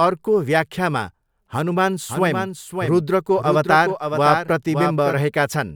अर्को व्याख्यामा हनुमान स्वयं रुद्रको अवतार वा प्रतिविम्ब रहेका छन्।